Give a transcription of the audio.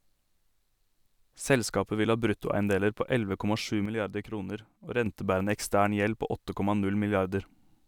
Selskapet vil ha bruttoeiendeler på 11,7 milliarder kroner og rentebærende ekstern gjeld på 8,0 milliarder.